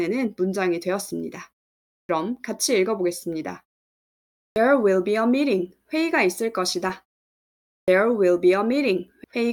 나타내는 문장이 되었습니다. 그럼 같이 읽어보겠습니다. There will be a meeting. 회의가 있을 것이다. There will be a meeting. 회의가